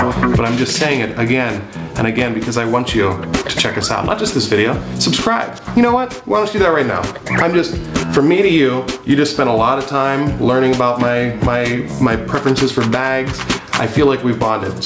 but I'm just saying it again and again because I want you to check us out. Not just this video, subscribe. You know what? Why don't you do that right now? I'm just, from me to you, you just spent a lot of time learning about my, my, my preferences for bags, I feel like we've bonded.